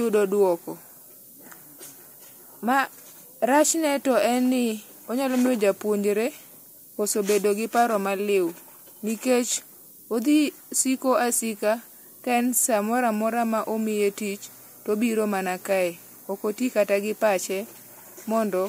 oyudo duoko. Rachne to en ni onyalo miyo japuonjre koso bedo gi paro maliw nikech odhi siko asika kaen samoro amora ma omiye tich tobiro mana kae, ok otii kata gi pache mondo